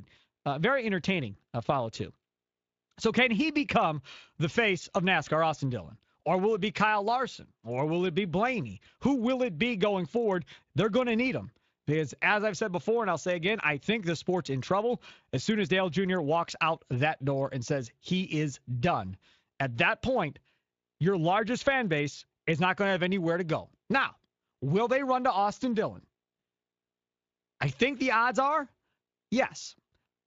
Uh, very entertaining uh, follow too. So can he become the face of NASCAR, Austin Dillon? Or will it be Kyle Larson? Or will it be Blaney? Who will it be going forward? They're going to need him. Because as I've said before, and I'll say again, I think the sport's in trouble as soon as Dale Jr. walks out that door and says he is done. At that point, your largest fan base is not going to have anywhere to go. Now, will they run to Austin Dillon? I think the odds are yes.